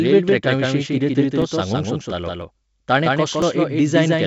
Railway ट्रॅकाविशीं कितें तरी तो सागूंक सोदतालो. ताणें कसलो एक डिजायन